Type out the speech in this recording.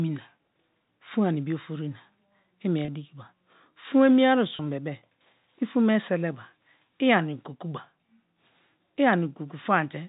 na fun ani bo ofori be i mie dikiba fin emi arusun bebe-e i fun me sele ba i ani gugu ba i gugu famate